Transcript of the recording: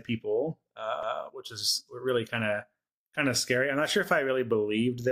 people, uh, which is really kind of kind of scary. I'm not sure if I really believed that